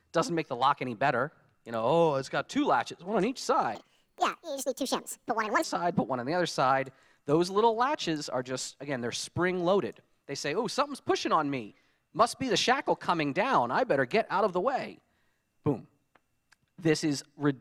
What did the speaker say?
Doesn't make the lock any better. You know, oh, it's got two latches, one on each side. Yeah, you just need two shims. Put one on one side, put one on the other side. Those little latches are just, again, they're spring loaded. They say, oh, something's pushing on me. Must be the shackle coming down. I better get out of the way. Boom. This is